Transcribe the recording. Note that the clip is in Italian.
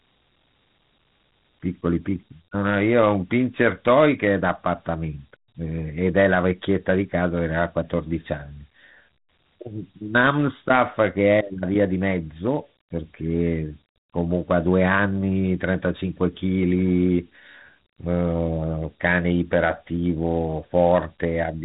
Piccoli, piccoli. No, no, io ho un pincher toy che è da appartamento eh, ed è la vecchietta di casa che aveva 14 anni. Namstaff, che è la via di mezzo, perché comunque a due anni, 35 kg, cane iperattivo, forte, ha